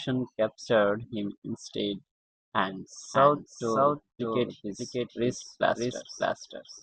captured him instead, and sought to duplicate his wrist blasters.